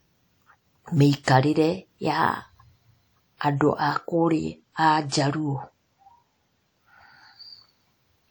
mĩikarĩre ya andũ a kũrĩa a njaruo.